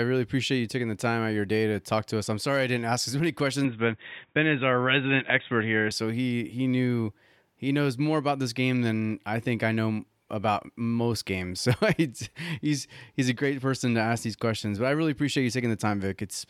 really appreciate you taking the time out of your day to talk to us. I'm sorry I didn't ask as many questions, but Ben is our resident expert here, so he he knew he knows more about this game than I think I know about most games. So he's he's he's a great person to ask these questions. But I really appreciate you taking the time, Vic. It's